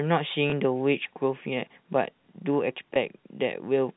not seeing the wage growth yet but do expect that will